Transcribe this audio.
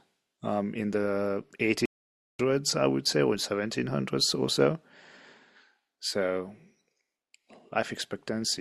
Um, in the 1800s, I would say, or 1700s or so. So life expectancy